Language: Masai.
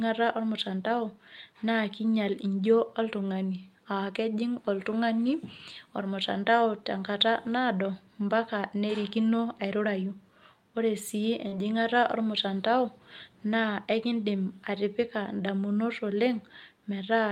ormtandao naa kiinyial njo oltung'ani aa kejing' oltung'ani ormuntandao tenkata naado mpaka nerikino airurayu, ore sii enjing'ata ormutandao naa aikiindim atipika indamunot oleng' metaa